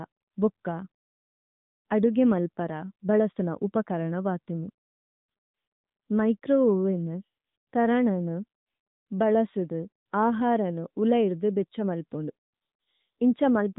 ബോക്ക, അദുഗേ മല്പര ബലസുന ഉപകരന വാതിമു। മിച്രോവവേ-നു, തരന-നു, ബലസുദു ആഹരനു ഉലൈരുദു ബേച്ഛ മല്പുലു। ഇന്ഛ മല്പുന